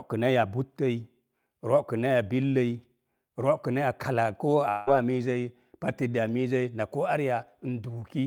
ro'kənai a buttəm, na ro'kənai billəi, ro'kənai a ko miz zəi na koo areya n duuki